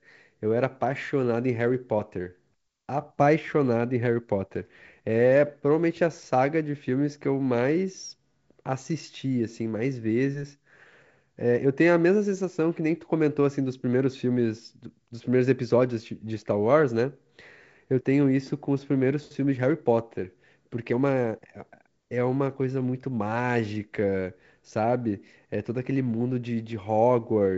Eu era apaixonado em Harry Potter. Apaixonado em Harry Potter. É provavelmente a saga de filmes que eu mais assisti, assim, mais vezes. É, eu tenho a mesma sensação que nem tu comentou, assim, dos primeiros filmes, do- dos primeiros episódios de de Star Wars, né? Eu tenho isso com os primeiros filmes de Harry Potter, porque é uma, é uma coisa muito mágica, sabe? É todo aquele mundo de, de Hogwarts